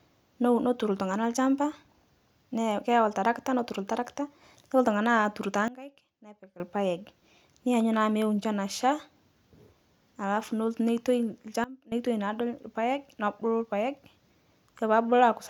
netur ltung'ana lchamba ne keyeau ltrakata netur ltarakta neitoki ltung'ana aatur nepik lpaek niyianyu naa meyeu nchan asha alafu nolotu neitoi lchamba neitoi naaduo lpaeg, nobulu lpaeg, yuolo poobulu aako